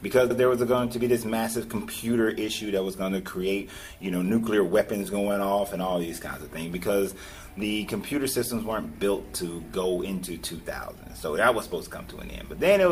because there was going to be this massive computer issue that was going to create, you know, nuclear weapons going off and all these kinds of things because the computer systems weren't built to go into 2000. So that was supposed to come to an end. But then it